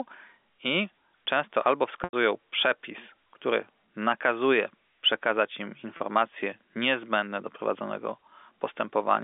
i często albo wskazują przepis, który nakazuje przekazać im informacje niezbędne do prowadzonego postępowania,